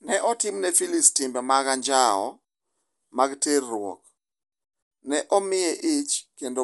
Ne otimne Phylis timbe anjawo mag terruok, ne omiye ich kendo